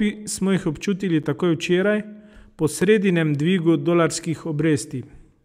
smo jih občutili takoj včeraj, po sredinem dvigu dolarskih obresti.